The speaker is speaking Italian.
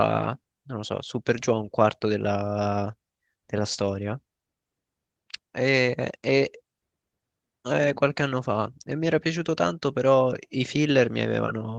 a, non lo so, super giù a un quarto della, della storia. E, e eh, qualche anno fa e mi era piaciuto tanto, però i filler mi avevano,